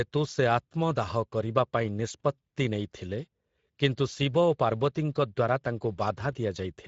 ହେତୁ ସେ ଆତ୍ମଦାହ କରିବା ପାଇଁ ନିଷ୍ପତ୍ତି ନେଇଥିଲେ, କିନ୍ତୁ ଶିବ ଓ ପାର୍ବତୀଙ୍କ ଦ୍ୱାରା ତାଙ୍କୁ ବାଧା ଦିଆଯାଇଥିଲା